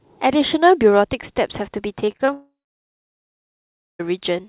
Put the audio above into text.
additional bureaucratic steps have to be taken the region